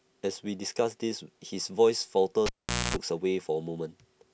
as we discuss this his voice falters looks away for A moment